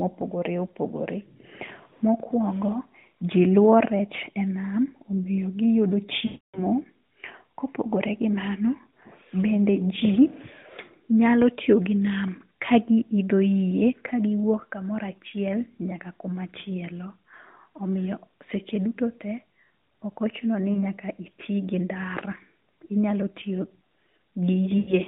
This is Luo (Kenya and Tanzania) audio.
mopogore opogore. Mokwongo ji luwo rech e nam omiyo giyudo chiemo. Kopogore gi mano, bende ji nyalo tiyo gi nam kagiidho yie kagiwuok kamoro achiel nyaka kumachielo, omiyo seche duto te ok ochuno ni nyaka iti gi ndara, inyalo tiyogi yie